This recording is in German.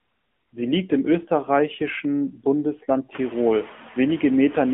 Sie liegt im österreichischen Bundesland Tirol, wenige Meter